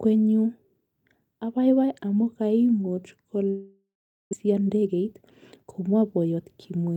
Lakwenyu, ababai amu kaimuch kolang'sian ndegeit, komwa boyot Kimweri